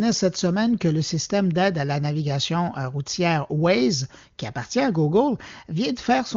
cette semaine que le système d'aide à la navigation routière Waze, qui appartient à Google, vient de faire son